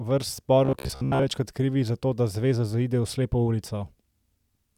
vrst sporov, ki so največkrat krivi za to, da zveza zaide v slepo ulico.